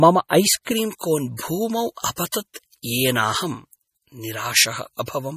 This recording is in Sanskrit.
मम ऐस्क्रीम् कोन् भूमौ अपतत् येनाहं निराशः अभवम्।